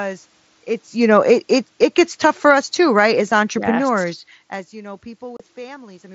it's you know it it it gets tough for us too right as entrepreneurs yes. as you know people with families i mean